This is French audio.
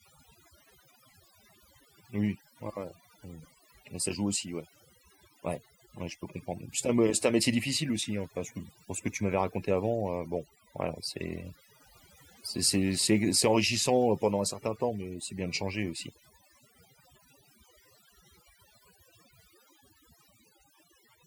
Oui, ouais. ouais. Mm. Mais ça joue aussi, ouais. Ouais, ouais, je peux comprendre. Et puis C'est un, mé- c'est un métier difficile aussi, hein. Enfin, je- pour ce que tu m'avais raconté avant, euh, bon, voilà, c'est c'est c'est- c'est- c'est enrichissant euh, pendant un certain temps, mais c'est bien de changer aussi.